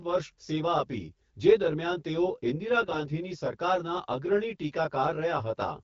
વર્ષ સેવા આપી, જે દરમિયાન તેઓ ઈન્દિરા ગાંધીની સરકારનાં અગ્રણી ટીકાકાર રહ્યાં હતાં.